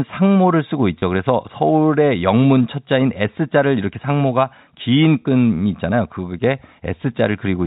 상모를 쓰고 있죠. 그래서 서울의 영문 첫자인 S자를 이렇게 상모가 긴 끈이 있잖아요. 그게 S자를 그리고